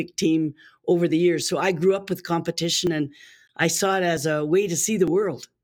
team over the years. So I grew up with competition and I saw it as a way to see the world.